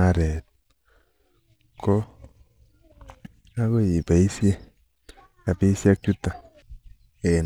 mung'aret ko akoi iboisien rapisiek chuton en